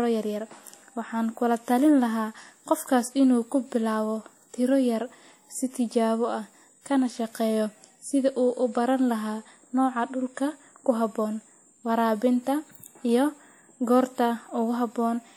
yar yar. Waxaan kula talin lahaa qofkaas inuu ku bilaabo tiro yar si tijaabo ah, kana shaqeeyo sidii uu u baran lahaa nooca dhulka ku habboon, waraabinta, iyo goorta ugu habboon